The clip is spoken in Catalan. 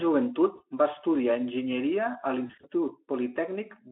joventut va estudiar enginyeria a l'Institut Politècnic